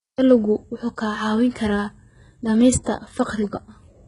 Dalaggu wuxuu kaa caawin karaa dhimista faqriga.